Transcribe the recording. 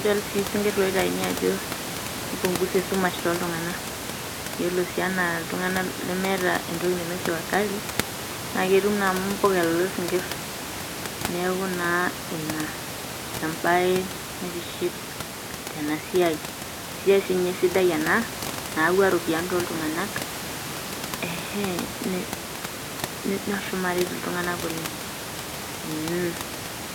.nidol sii sinkir loitayuni ajo keipungusa esumash tooltunganak .yiolo sii ana ltunganak lemeeta entoki nainosie orgali naa amu impuka lelo sinkir, neeku naa ina embate naitiship tena siai .esiai siininye sidai ena nayauwa ropiani toltunganak neshomo aret iltunganak oleng.